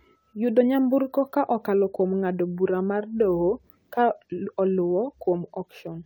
Yudo nyamburko ka okalo kuom ng'ado bura mar doho ka oluo kuom okshon.